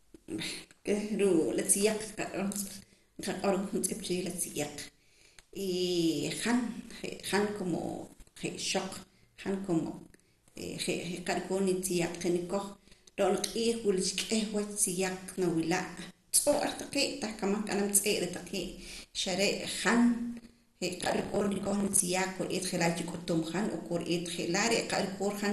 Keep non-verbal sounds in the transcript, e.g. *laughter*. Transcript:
Reh ruu' la tziyaq *unintelligible* nqaq'orwa juntz'ip chi riij la tziyaq han je' han como je ixoq han como han je' qa' rikoor nitziyaaq taqee' nikoj ro'na q'iij wula cha k'ih wach tziyaq nawila' tz'oo' ar taqee' tah kamaj nq'aram tz'ee'ra taqee' xare' han je' qa' rukoor nikoj nitziyaaq kore'eet je' laa' kik'utum han o kore'eet je' laa' qa' rukoor han